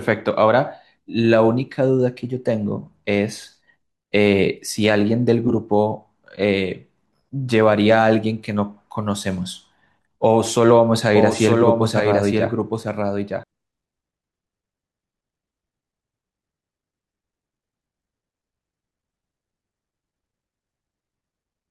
perfecto. Ahora, la única duda que yo tengo es eh, si alguien del grupo eh, llevaría a alguien que no conocemos o solo vamos a ir así el grupo cerrado y ya.